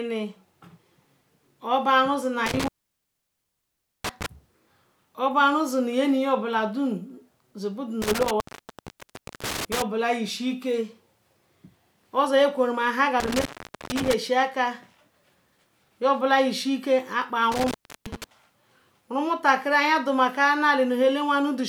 kin obo arouzi nu obo arou zinu ye nu yo bola don bula yishi iken osi yen bola kwe a yishi aker you bola ishi ken akparumin rumutakiri ayin do na eli nu nhan elawen u do